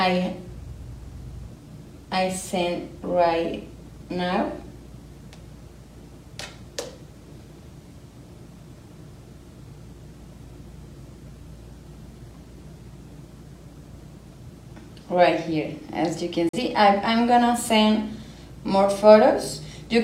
I, I sent right now. right here as you can see I, am gonna send more photos you